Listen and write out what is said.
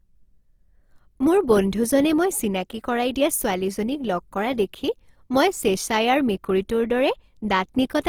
মোৰ বন্ধুজনে মই চিনাকী কৰাই দিয়া ছোৱালীজনীক লগ কৰা দেখি মই চেশ্বায়াৰ মেকুৰীটোৰ দৰে দাঁত নিকটাই